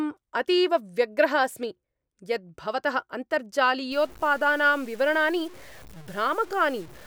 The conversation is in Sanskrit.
अतीव व्यग्रः अस्मि यत् भवतः अन्तर्जालीयोत्पादानां विवरणानि भ्रामकानि,